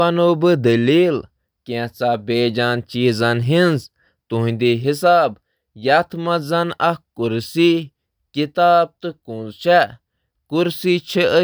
ونن اکھ بے جان چیزن مُتعلق اکھ دٔلیٖل یتھ کٔنۍ زَن کرسی، اکھ کِتاب تہٕ اکھ کُنٛز۔ کرسی چِھ